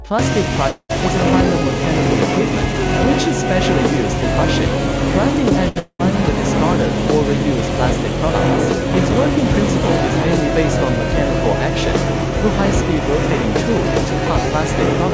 Plastic crusher is a kind of mechanical equipment which is specially used for crushing, grinding and refining the discarded or reused plastic products. Its working principle is mainly based on mechanical action, through high-speed rotating tool to cut plastic